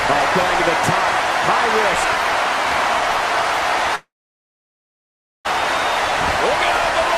Uh, going to the top, high risk. Look out oh,